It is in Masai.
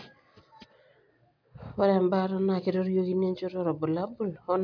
Ore embaata naa keitoriokini enchoto oorbulabul